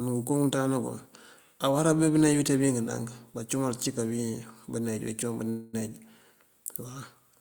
ngëko ngëmënţandáana nguŋ awará bí bëneej witee bink ndáank bacumal ací kawín bëneej wecúun bëneej waw.